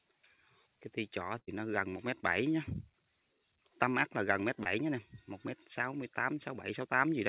cái ti trỏ thì nó gần một m bảy nhá tâm ác là gần mét bảy nhá nè một mét sáu mươi tám sáu bảy sáu tám gì